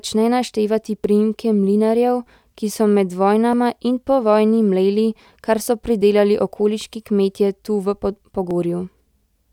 začne naštevati priimke mlinarjev, ki so med vojnama in po vojni mleli, kar so pridelali okoliški kmetje tu v Pogorju.